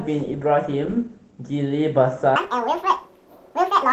Bin Ibrahim Ghillie Basan and Wilfed Wilfed